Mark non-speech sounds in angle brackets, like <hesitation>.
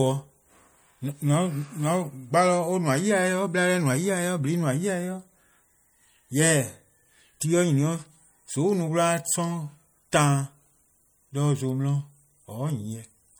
<hesitation> 'gbalor nmor-: 'yi, 'blea' nmor-: 'yi, :blii' nmor-: 'yi, jorwor: :mor ti nyni 'o :soon'-a no :gbano: :za-a 'sororn' 'de zon 'di, :or nyieh,